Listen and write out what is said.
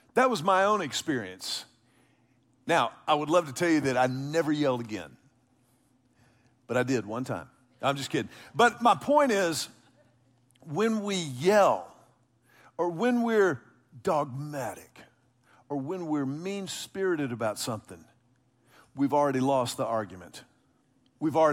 that was my own experience. Now, I would love to tell you that I never yelled again, but I did one time. I'm just kidding. But my point is, when we yell, or when we're dogmatic, or when we're mean spirited about something, we've already lost the argument. We've already